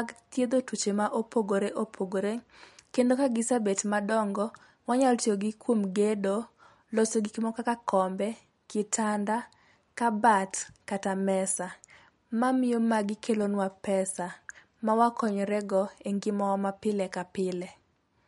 thiedho tuoche ma opogoreopogore, kendo ka gisebet madongo, wanyalo tiyogi kuom gedo, loso gik moko kaka kombe, kitanda , kabat, kata mesa. Mamiyo magi kelonwa pesa mawakonyrego e ngimawa ma pile ka pile.